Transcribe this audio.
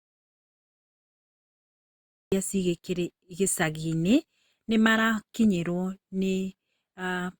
irĩa cikĩrĩ icagi-inĩ nĩ marakinyĩrwo [ah